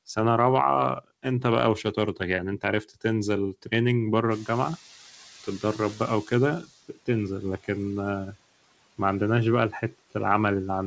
سنة رابعة انت بقى وشطارتك يعني انت عرفت تنزل تريننج بره الجامعة تتدرب بقى وكده ت- تنزل لكن آه، ما عندناش بقى حتة العمل اللي عندك